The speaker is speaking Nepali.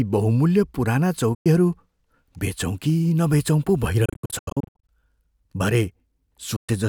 बहुमूल्य पुराना चौकीहरू बेचौँ कि नबेचौँ पो भइरहेको छ हौ। भरे सोचेजस्तो